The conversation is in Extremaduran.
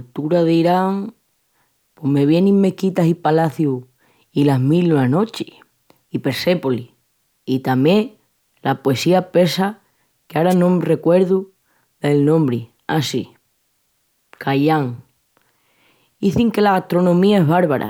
coltura d'Irán... pos me vienin mesquitas i palacius i las mil i una nochis. I Persépolis. I tamién la poesía persa qu'ara no me recuerdu del nombri, a, sí, Khayyam. Izin que la gastronomía es bárbara